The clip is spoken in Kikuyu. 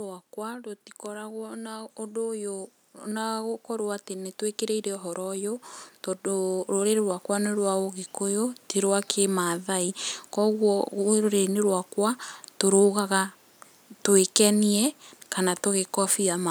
rwakwa rũtikoragwo na ũndũ ũyũ ona gũkorwo atĩ nĩ twĩkĩrĩire ũhoro ũyũ, tondũ rũrĩrĩ rwakwa nĩ rwa ũgĩkũyũ ti rwa kĩ Mathai. Koguo rũrĩrĩ-inĩ rwakwa tũrũgaga twĩkenie kana tũgĩkobia